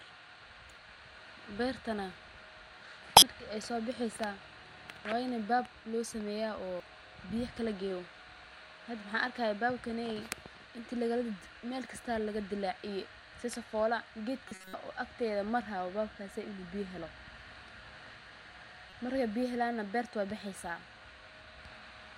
beertana marki ay soo bexeyso way ini bad loo sameeya oo biyaha kala geyo, had maxan arki haya babkeney inti Mel kista laga dilaaciye si sifola ged kista oo agtedaa marayo uu biya u helo, markay biya helan na berta way bexeysa